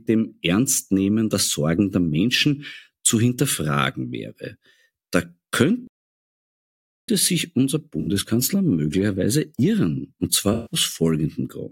dem Ernstnehmen der Sorgen der Menschen zu hinterfragen wäre. Der könnte sich unser Bundeskanzler möglicherweise irren, und zwar aus folgendem